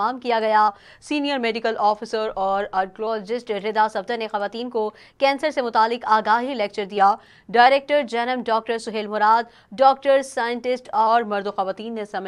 किया गया senior medical officer और आर्कोलॉजिस्ट रिदा सफ्तर ने खातन को कैंसर से मुतक आगाही लेक्चर दिया डायरेक्टर जन्म doctor Suhail Murad doctor scientist और मर्द खातन ने